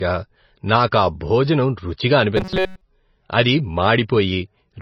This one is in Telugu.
నాకు ఆ భోజనం రుచిగా అనిపించలేదు. అది మాడిపోయి,